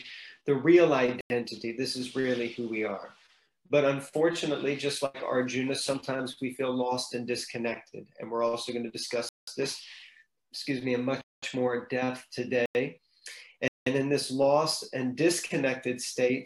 the real identity this is really who we are but unfortunately just like arjuna sometimes we feel lost and disconnected and we're also going to discuss this excuse me in much more depth today and in this lost and disconnected state